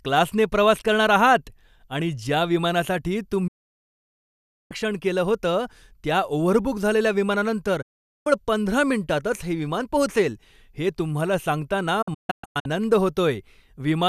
क्लासने प्रवास करणार आहात आणि ज्या विमानासाठी तुम्ही आरक्षण केलं होतं त्या ओव्हरबुक झालेल्या विमानानंतर केवळ पंधरा मिनिटांतच हे विमान पोहोचेल, हे तुम्हाला सांगताना मला आनंद होतोय.